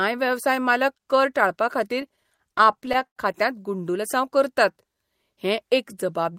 कांय वेवसाय मालक कर टाळपा खातीर आपल्या खात्यांत गुड्डुलसांव करतात हें एक जबाबदार